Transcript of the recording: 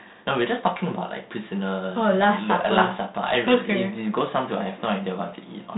no we're just talking about like prisoners and the last supper I it it goes on to I have no idea what to eat or